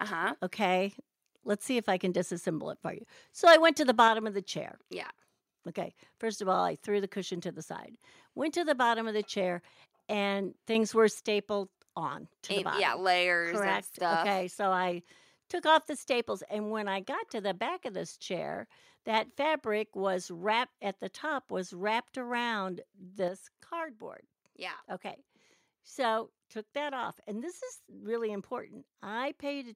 Uh-huh. Okay, let's see if I can disassemble it for you. So I went to the bottom of the chair. Yeah. Okay. First of all, I threw the cushion to the side went to the bottom of the chair, and things were stapled on to the bottom. Yeah, layers Correct? Okay, so I took off the staples, and when I got to the back of this chair, that fabric was wrapped at the top was wrapped around this cardboard. Yeah. Okay. So took that off, and this is really important. I paid